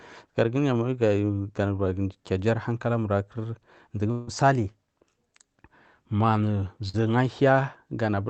yayuga sugu giyu ayu kiya jari hankalamur dugu misali ma zurgu ahiya ganu abari